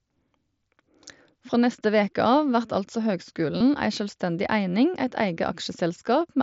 Frå neste veke av vert altså høgskulen ei sjølvstendig eining, eit eige aksjeselskap